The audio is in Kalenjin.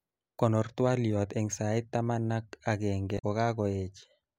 konor twaliot eng sait tamanak akenge kukakoech